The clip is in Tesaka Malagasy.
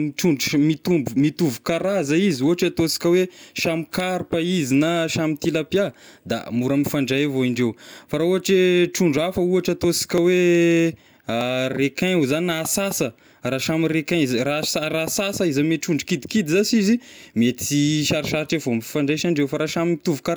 ame trondro mitombo- mitovy karaza izy ohatry ataosika hoe samy karpa izy na samy tilapia da mora mifandray avao indreo, fa raha ohatry hoe trondro hafa ohatra ataosika hoe requin hoe zagny na ansansa, raha samy requin izy raha ansansa izy ame trondro kidikidy zashy izy mety sarosarotra avao e fomba fifandraisandreo fa raha samy mitovy